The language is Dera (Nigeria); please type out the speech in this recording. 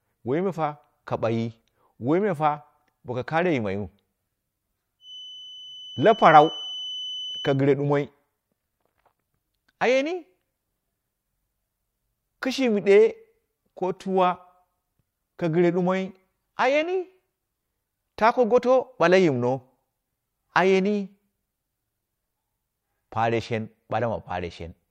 waime fu ka bughi waime fu beka kare yimenu la paruu, ka gɨre dumoi ayen kishimi ɗee, ko tuwo, ku gɨre ɗumoi ayeni taa ko goto buleu yemno, a yemi, pare shen, ɓalla ma pare shen,